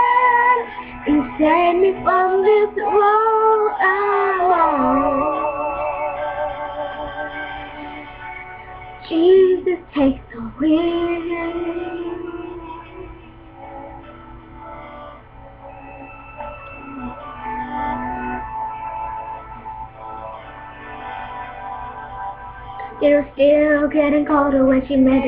chance and save me from this road I'm on. Jesus takes away. You're still getting colder when she made